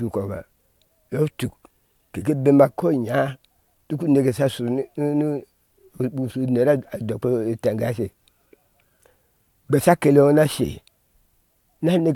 tukɔɔ ba iyɔɔ tuk keke bema ko inya duk a neke sha shu nunu ushu ner a etengashe gbesha akela ŋona eŋo na she na neke